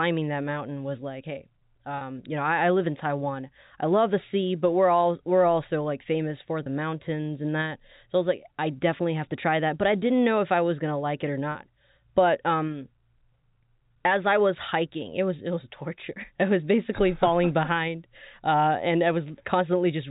climbing that mountain was like, hey, um, you know, I, I, live in Taiwan. I love the sea, but we're all we're also like famous for the mountains and that. So I was like, I definitely have to try that, but I didn't know if I was gonna like it or not. But um, as I was hiking, it was it was torture. I was basically falling behind, uh, and I was constantly just